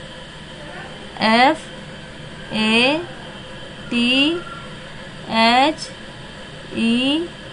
F A